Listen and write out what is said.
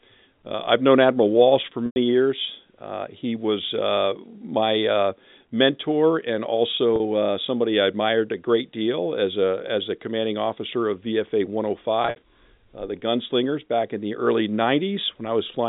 Uh, I've known Admiral Walsh for many years uh, he was uh, my uh, mentor and also uh, somebody I admired a great deal as a, as a commanding officer of VFA 105, uh, the gunslingers back in the early 90s when I was flying